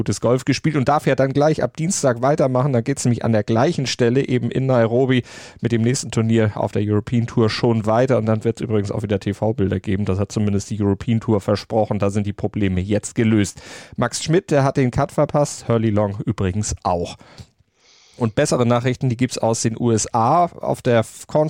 gutes Golf gespielt und darf ja dann gleich ab Dienstag weitermachen. Dann geht es nämlich an der gleichen Stelle eben in Nairobi mit dem nächsten Turnier auf der European Tour schon weiter und dann wird es übrigens auch wieder TV-Bilder geben. Das hat zumindest die European Tour versprochen. Da sind die Probleme jetzt jetzt gelöst. Max Schmidt, der hat den Cut verpasst, Hurley Long übrigens auch. Und bessere Nachrichten, die gibt es aus den USA auf der Corn